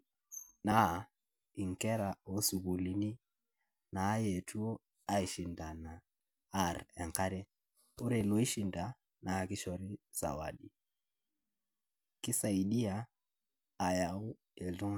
naa inkera oo sukulini naetuo aii shindana aar enkare. Ore loishinda naa kishori sawadi. Kisaidia ayau iltung'ana